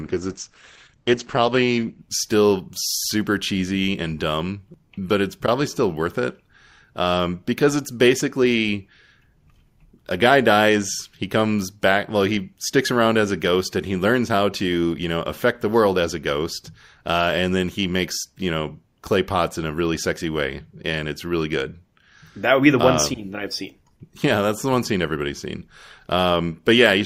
because it's it's probably still super cheesy and dumb, but it's probably still worth it um, because it's basically a guy dies he comes back well he sticks around as a ghost and he learns how to you know affect the world as a ghost uh, and then he makes you know clay pots in a really sexy way and it's really good that would be the one uh, scene that i've seen yeah that's the one scene everybody's seen um, but yeah, you